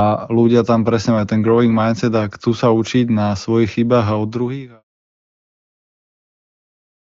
ľudia tam presne majú ten growing mindset a chcú sa učiť na svojich chybách a od druhých a nie sú takí, že presne na Slovensku,